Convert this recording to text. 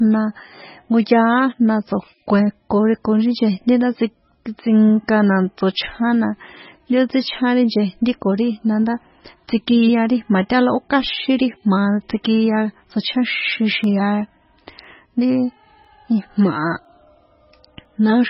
jna nko yaá jna tso̱kuen ko ko ri nchejnti nda tsin tsꞌinka na tsochjána ri ó tsíchján ri nchejnti ko ri jna ndá tsikia ri jma̱ tála ó kaxin ri jma̱ a tsikia tsochjáxin xia ri ijma̱ a na ó